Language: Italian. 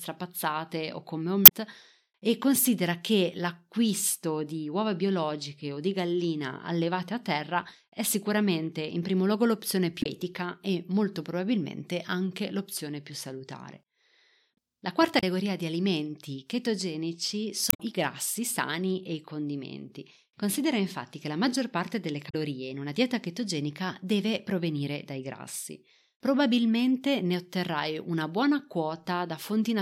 strapazzate o come omelette e considera che l'acquisto di uova biologiche o di gallina allevate a terra è sicuramente in primo luogo l'opzione più etica e molto probabilmente anche l'opzione più salutare. La quarta categoria di alimenti chetogenici sono i grassi sani e i condimenti. Considera infatti che la maggior parte delle calorie in una dieta chetogenica deve provenire dai grassi probabilmente ne otterrai una buona quota da fonti